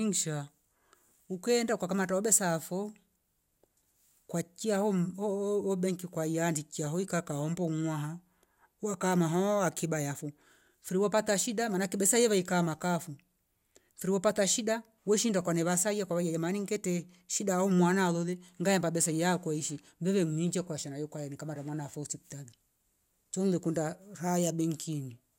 Inksha ukaenda ukakamata ubesa fo kwakia hum uwoo- obenki kwa yandikia hoika kakaa hombo hungwa ha wakama ho akabia yafo firwa wapata shida manaake besa yeva ikama kafo, firwu pata weshinda kwa nevasaia kwayyeye mani ngete shida ho mwana loli ngaya mabesa yo koishi lilie mninja kwasha nayo kwaya rika le mwana fo siptali chun likunda haya benkini